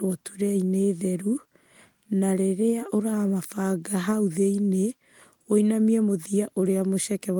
turee-inĩ theru ya matumbĩ na rĩrĩa ũramabanga hau thĩinĩ ũinamie mũthia ũrĩa mũceke